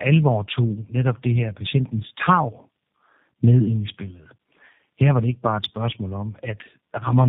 alvor tog netop det her patientens tag med ind i spillet. Her var det ikke bare et spørgsmål om, at rammerne